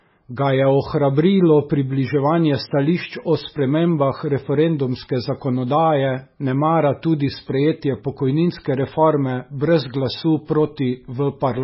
Ga je ohrabrilo približevanje stališč o spremembah referendumske zakonodaje, nemara tudi sprejetje pokojninske reforme brez glasu proti v